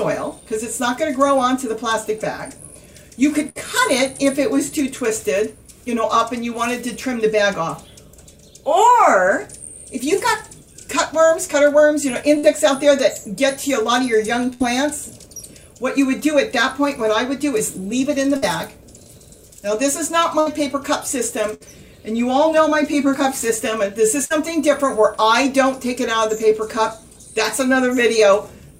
soil because it's not going to grow onto the plastic bag. You could cut it if it was too twisted, you know, up and you wanted to trim the bag off. Or if you've got cutworms, cutterworms, you know, insects out there that get to a lot of your young plants, what you would do at that point, what I would do is leave it in the bag now this is not my paper cup system, and you all know my paper cup system, and this is something different where I don't take it out of the paper cup. That's another video